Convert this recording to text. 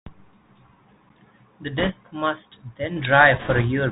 The disk must then dry for a year